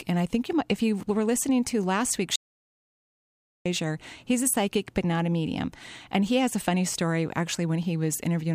And I think you might, if you were listening to last week's Frazier, he's a psychic but not a medium. And he has a funny story actually when he was interviewed